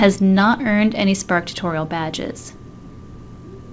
has not earned any Spark Tutorial badges.